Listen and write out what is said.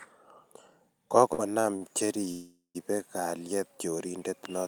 kokonam che ribei kalyet chorindet